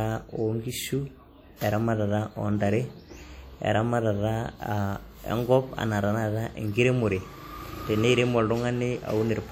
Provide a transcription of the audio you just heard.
onkishu, eramatata o ntare, eramatata e nkop, anaa tena kata enkiremore te neirem oltung'ani aun ilpae,